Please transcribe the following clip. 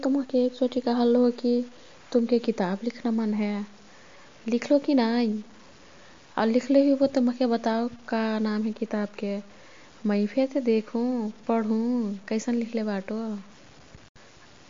मोह्के एक चोटी कहललोहोकी तुमके किताब लिख्ना मन हे। लिख्लो कि नाई? आउ लिख्लो हुइबोत् मोह्के बताउ, का नाम हे किताबके, मै फे ते देखु, पढु कैसन लिख्ले बाटो?